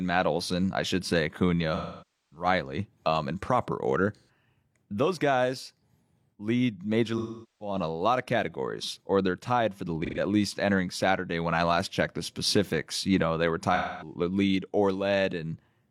and Matt Olson. I should say Acuna, Riley, um, in proper order. Those guys lead Major in a lot of categories, or they're tied for the lead, at least entering Saturday when I last checked the specifics. You know, they were tied lead or led in